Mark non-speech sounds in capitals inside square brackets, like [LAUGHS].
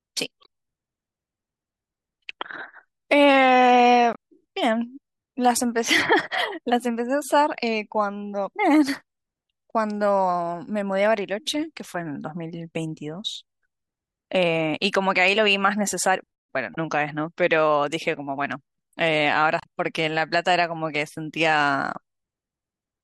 sí. Eh, bien, las empecé, [LAUGHS] las empecé a usar eh, cuando, bien, [LAUGHS] cuando me mudé a Bariloche, que fue en 2022. Eh, y como que ahí lo vi más necesario, bueno, nunca es, ¿no? Pero dije como, bueno, eh, ahora porque en La Plata era como que sentía,